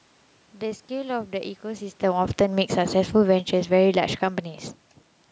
the scale of the ecosystem often makes successful ventures very large companies